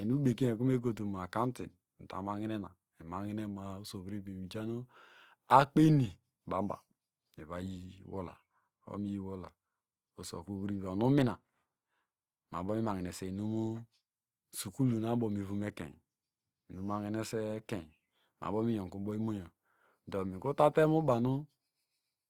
enubekeny ekrumekotu mu akawntin tamahnena mahinema a osovrivi mijanuakpeni bariba ivayi wola ohomiyiwola osokumvunvi onumina meabokumuemahnese inum sukul nu abomuivomekeiyn inumahrese ekeny mebomu enyankubo muimonyo domikrutatemubanu